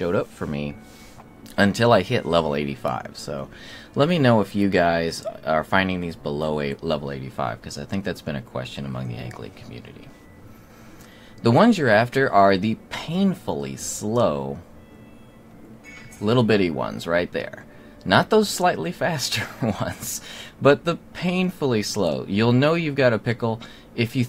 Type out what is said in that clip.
showed up for me until I hit level 85. So let me know if you guys are finding these below a level 85 because I think that's been a question among the Angley community. The ones you're after are the painfully slow little bitty ones right there. Not those slightly faster ones, but the painfully slow. You'll know you've got a pickle if you